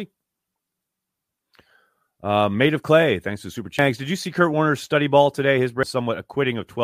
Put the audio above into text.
Uh, made of clay. Thanks to super chat. Nags, did you see Kurt Warner's study ball today? His breakdown was somewhat acquitting of